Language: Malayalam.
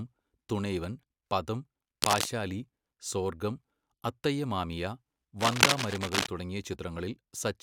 തുണൈ വൻ, പതം പാശാലി, സോർഗം, അത്തയ്യ മാമിയ, വന്ദാ മരുമഗൾ തുടങ്ങിയ ചിത്രങ്ങളിൽ സച്ചു